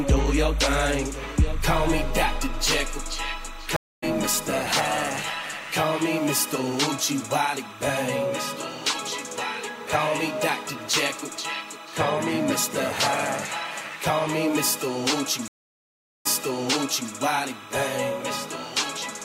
do your thing. Call me Dr. Jekyll, call me Mr. Hyde, call me Mr. Oochie Wallie Bang. Call me Dr. Jekyll, call me Mr. Hyde, call me Mr. Oochie Wallie Bang.